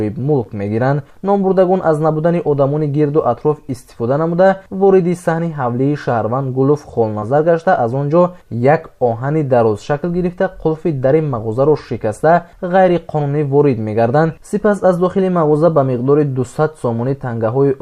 соҳибмулк мегиранд номбурдагон аз набудани одамони гирду атроф истифода намуда вориди саҳни ҳавлии шаҳрванд гулуф холназар гашта аз он ҷо як оҳани дарозшакл гирифта қулфи дари мағозаро шикаста ғайриқонунӣ ворид мегарданд сипас аз дохили мағоза ба миқдори 200 сомони тангаҳои